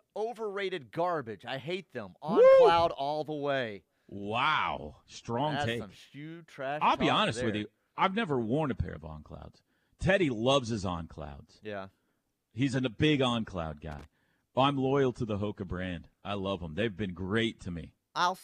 overrated garbage. I hate them. On Woo! cloud all the way. Wow, strong That's take. Some trash. I'll be honest there. with you. I've never worn a pair of on clouds. Teddy loves his on clouds. Yeah. He's a big on cloud guy. I'm loyal to the Hoka brand. I love them. They've been great to me. I'll